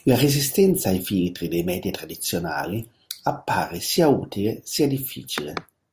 La resistenza ai filtri dei media tradizionali appare sia utile sia difficile.